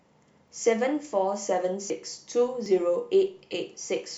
seven four seven six two zero eight eight six